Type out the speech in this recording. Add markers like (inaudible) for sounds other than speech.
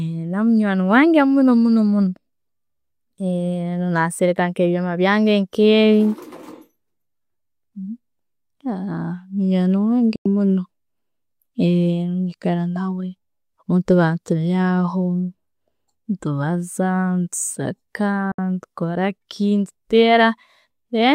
Naawe munywani wange muno muno, muno, (hesitation) nasereka nke byoma byange nke'byo. (noise) (hesitation) Munywani wange muno, (hesitation) nikara naawe, bwetuba tulyaho, ne'tubaza, tuseka, tukoraki, tutera (hesitation)